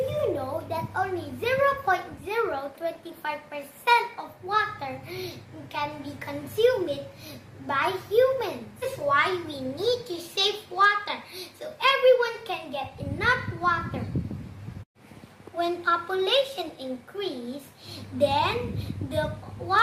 you know that only 0.025% of water can be consumed by humans? This is why we need to population increase, then the